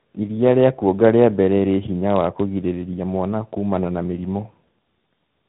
Iria rĩa kuonga rĩambere rĩ-hinya wa kũgirĩrĩria mwana kuumana na mĩrimũ